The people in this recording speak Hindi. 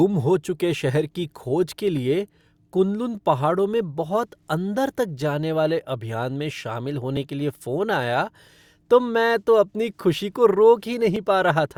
गुम हो चुके शहर की खोज के लिए कुन लुन पहाड़ों में बहुत अंदर तक जाने वाले अभियान में शामिल होने के लिए फ़ोन आया तो मैं तो अपनी खुशी को रोक ही नहीं पा रहा